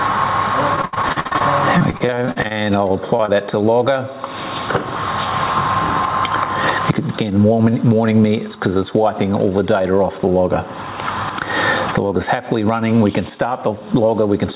There we go, and I'll apply that to logger. You can again, warning me, it's because it's wiping all the data off the logger. The logger is happily running. We can start the logger. We can